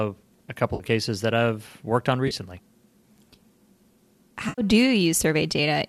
a couple of cases that I've worked on recently. How do you use survey data